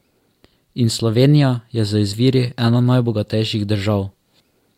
In Slovenija je z izviri ena najbogatejših držav.